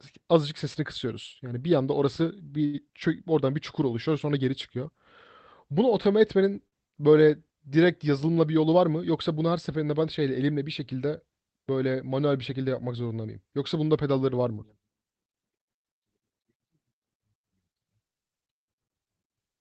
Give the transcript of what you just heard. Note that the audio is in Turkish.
azıcık sesini kısıyoruz. Yani bir anda orası bir oradan bir çukur oluşuyor sonra geri çıkıyor. Bunu otomatik etmenin böyle direkt yazılımla bir yolu var mı? Yoksa bunu her seferinde ben şeyle elimle bir şekilde böyle manuel bir şekilde yapmak zorunda mıyım? Yoksa bunda pedalları var mı?